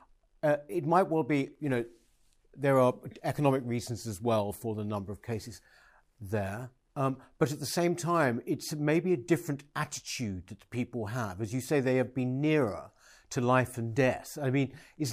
uh, it might well be, you know, there are economic reasons as well for the number of cases there. Um, but at the same time, it's maybe a different attitude that the people have. As you say, they have been nearer to life and death. I mean, isn't